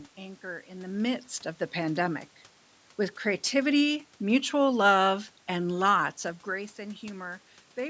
Anchor in the midst of the pandemic. With creativity, mutual love, and lots of grace and humor, they